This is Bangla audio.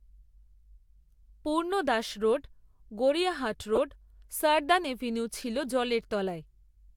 পূর্ণ Das road, Gariahat road, southern avenue, ছিল জলের তলায়